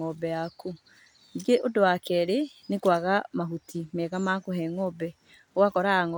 ng'ombe yaku. Ningĩ ũndũ wa kerĩ nĩ kwaga mahuti mega ma kũhe ng'ombe, ũgakoraga